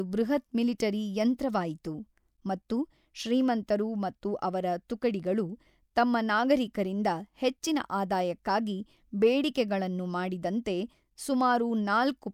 ಬೃಹತ್ ಮಿಲಿಟರಿ ಯಂತ್ರವಾಯಿತು ಮತ್ತು ಶ್ರೀಮಂತರು ಮತ್ತು ಅವರ ತುಕಡಿಗಳು, ತಮ್ಮ ನಾಗರಿಕರಿಂದ ಹೆಚ್ಚಿನ ಆದಾಯಕ್ಕಾಗಿ ಬೇಡಿಕೆಗಳನ್ನು ಮಾಡಿದಂತೆ, ಸುಮಾರು ನಾಲ್ಕು